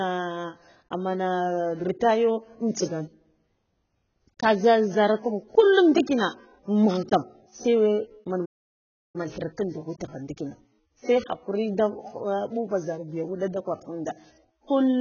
amana amana ritayo umtsigan kazha zhara kullum ndikina mugha kam sai men men thire kindo witgha ndikina se hakuri da ɓuɓa zhara biyo wuɗa da kwar kinda kullum